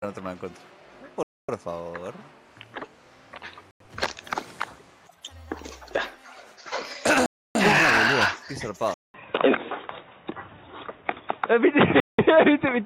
no te me encuentro. Por favor. Qué zarpado. Eh, ¿Viste, ¿Viste, viste,